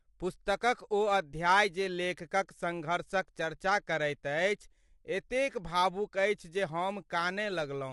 पुस्तकक ओ अध्याय जे लेखकक संघर्षक चर्चा करैत अछि, एतेक भावुक अछि जे हम कानय लगलहुँ।